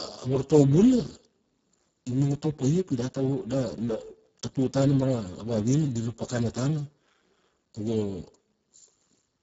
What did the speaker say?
A vartovo bula i manga topaia i data, da, da a tutana mara vavina dir pakana tana, tago,